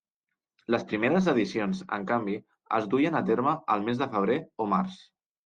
Les primeres edicions, en canvi, es duien a terme al mes de febrer o març.